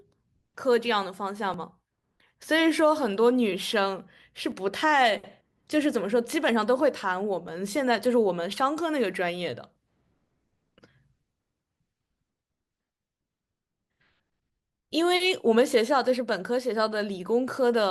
科这样的方向嘛，所以说很多女生是不太，就是怎么说，基本上都会谈我们现在就是我们商科那个专业的。因为我们学校就是本科学校的理工科的